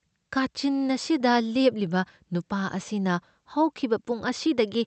ꯀꯥꯆꯤꯟ ꯑꯁꯤꯗ ꯂꯦꯞꯂꯤꯕ ꯅꯨꯄꯥ ꯑꯁꯤꯅ ꯍꯧꯈꯤꯕ ꯄꯨꯡ ꯑꯁꯤꯗꯒꯤ